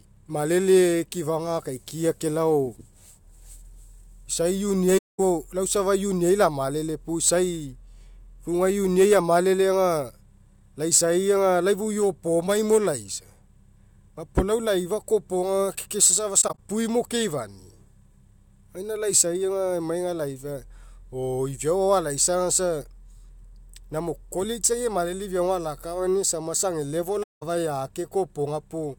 eimalele ikifaga akaikia kelao isai uniai fou lau safa uniai lamalele puo isai fou gae uniai amalele aga laisai aga fou iopomai mo laisa. Gapuo lau laifa kopoga aga ke isa safa apui mo keifania. Gaina laisa aga emai laifa o ifiao ao alaisa aga isa namo college'ai isa ega level aga eake koa iopoga puo